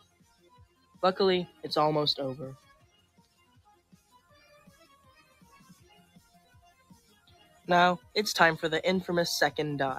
Luckily, it's almost over. Now, it's time for the infamous second die.